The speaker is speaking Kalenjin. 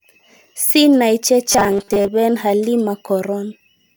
sinai chechang, tebeen Halima koron